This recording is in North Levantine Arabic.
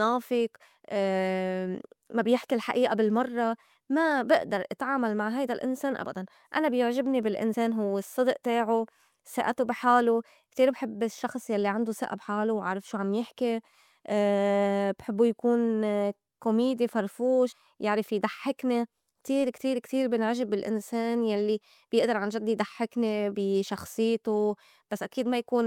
مُنافق، ما بيحكي الحقيقة بالمرّة، ما بقدر أتعامل مع هيدا الأنسان أبداً أنا بيعجبني بال أنسان هوّ الصّدق تاعوا، سئتو بي حالو، كتير بحب الشّخص يلّي عنده سئة بحالو وعارف شو عم يحكي، بحبّو يكون كوميدي، فرفوش، يعرف يضحّكني، كتير- كتير- كتير بنعجب بالإنسان يلّي بيقدر عنجد يضحّكني بي شخصيته بس أكيد ما يكون